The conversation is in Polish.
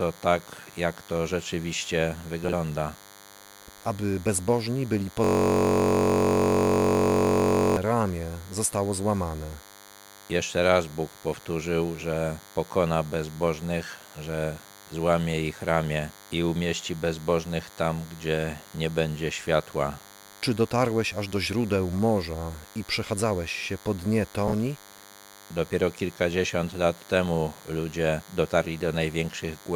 to tak, jak to rzeczywiście wygląda. Aby bezbożni byli ramię zostało złamane. Jeszcze raz Bóg powtórzył, że pokona bezbożnych, że złamie ich ramię i umieści bezbożnych tam, gdzie nie będzie światła. Czy dotarłeś aż do źródeł morza i przechadzałeś się po dnie Toni? Dopiero kilkadziesiąt lat temu ludzie dotarli do największych